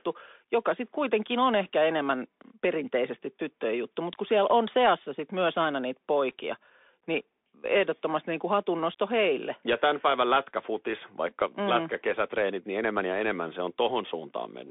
joka sitten kuitenkin on ehkä enemmän perinteisesti tyttöjen juttu. Mutta kun siellä on seassa sitten myös aina niitä poikia, niin ehdottomasti niin kuin hatunnosto heille. Ja tämän päivän lätkäfutis, vaikka mm. lätkäkesätreenit, niin enemmän ja enemmän se on tohon suuntaan mennyt.